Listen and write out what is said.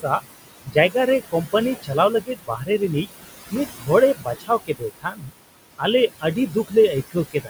ᱵᱚᱥᱼᱟᱜ ᱡᱟᱭᱜᱟ ᱨᱮ ᱠᱳᱢᱯᱟᱹᱱᱤ ᱪᱟᱞᱟᱣ ᱞᱟᱹᱜᱤᱫ ᱵᱟᱦᱨᱮ ᱨᱤᱱᱤᱡ ᱢᱤᱫ ᱦᱚᱲᱮ ᱵᱟᱪᱷᱟᱣ ᱠᱮᱫᱮ ᱠᱷᱟᱱ ᱟᱞᱮ ᱟᱹᱰᱤ ᱫᱩᱠᱷ ᱞᱮ ᱟᱹᱭᱠᱟᱹᱣ ᱠᱮᱫᱼᱟ